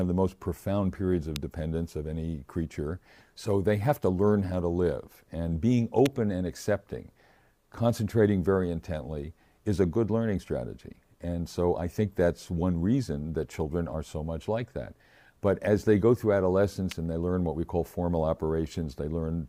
the most profound periods of dependence of any creature. So they have to learn how to live. And being open and accepting, concentrating very intently, is a good learning strategy. And so I think that's one reason that children are so much like that. But as they go through adolescence and they learn what we call formal operations, they learn